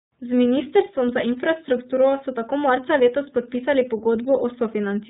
Z ministrstvom za infrastrukturo so tako marca letos podpisali pogodbo o sofinanciranju.